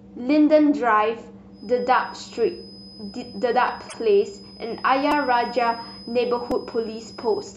Linden Drive Dedap Street Dedap Place and Ayer Rajah Neighbourhood Police Post